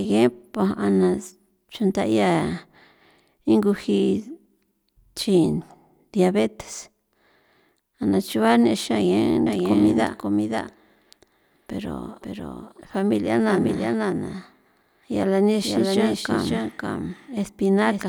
ye' pa ana chunda 'ia nguji chin diabetes a na chuba nixa yen comida pero familia na na yaa la nexi xakan espinacas